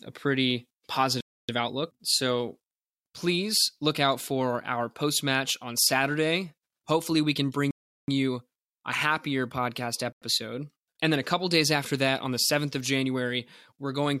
a pretty positive outlook. So please look out for our post match on Saturday. Hopefully, we can bring you a happier podcast episode. And then a couple days after that, on the 7th of January, we're going